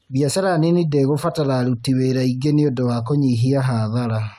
Biacara nini ndĩkũbatara aruti wĩra aingĩ nĩũndũ wa kũnyihia hathara